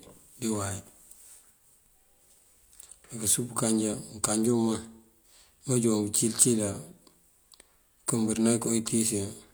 dí uway. Kasúup kanja, kanja muwaŋ uwí banjon bacil cilan bënkëmbërin ná inko intíis yun